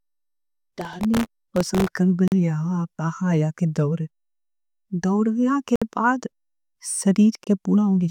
टहलना के बारे में आपका स्वागत है दोरना। के बारे में सरीज के पुरा उंगीज़ा